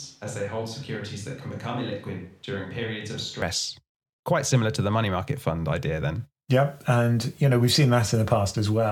as they hold securities that can become illiquid during periods of stress. Quite similar to the money market fund idea, then. Yep. And, you know, we've seen that in the past as well.